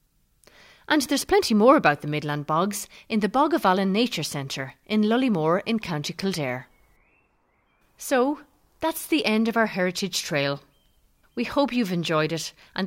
And there's plenty more about the Midland bogs in the Bog of Allen Nature Centre in Lullymore in County Kildare. So, that's the end of our heritage trail. We hope you've enjoyed it and